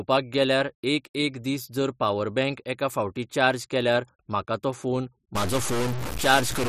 पळोवपाक गेल्यार एक एक दीस जर पावर बँक एका फावटी चार्ज केल्यार म्हाका तो फोन म्हाजो फोन चार्ज